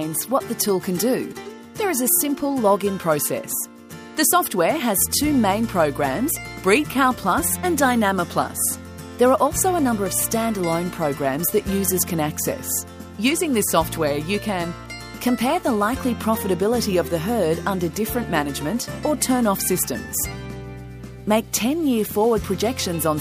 what the tool can do. There is a simple login process. The software has two main programs, Breedcow Plus and Dynama Plus. There are also a number of standalone programs that users can access. Using this software, you can Compare the likely profitability of the herd under different management or turn-off systems. Make 10-year forward projections on